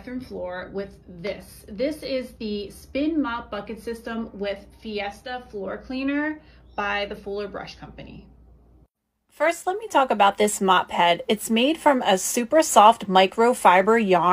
floor with this. This is the Spin Mop Bucket System with Fiesta Floor Cleaner by the Fuller Brush Company. First, let me talk about this mop head. It's made from a super soft microfiber yarn,